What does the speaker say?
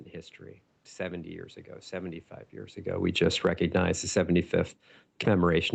history. 70 years ago, 75 years ago, we just recognized the 75th commemoration